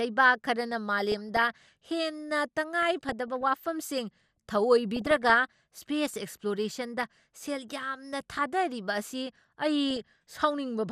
ꯂꯩꯕꯥꯛ ꯈꯔꯅ ꯃꯥꯂꯦꯝꯗ ꯍꯦꯟꯅ ꯇꯉꯥꯏꯐꯗꯕ ꯋꯥꯐꯝꯁꯤꯡ ꯊꯑꯣꯏꯕꯤꯗ꯭ꯔꯒ ꯁ꯭ꯄꯦꯁ ꯑꯦꯛꯁꯄ꯭ꯂꯣꯔꯦꯁꯟꯗ ꯁꯦꯜ ꯌꯥꯝꯅ ꯊꯥꯗꯔꯤꯕ ꯑꯁꯤ ꯑꯩ ꯁꯥꯎꯅꯤꯡꯕ